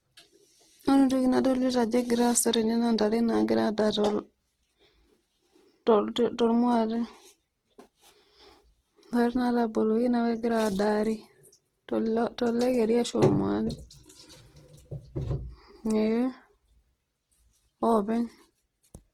ore entoki nadolita ajo egira aasa tene nss ntare naagira adaa, tolmuaate intare nataboluoki neeake kegira aadari tolokeri ashu tolmuaate oopeny.